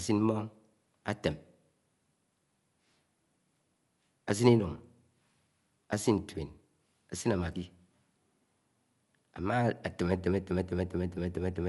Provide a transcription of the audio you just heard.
ásin ṃṃọn, atem̱, ásin, íṉúng ásin átuen ásin ámákí átem atém, atemi atemi átemi átemi átemi átemi átemi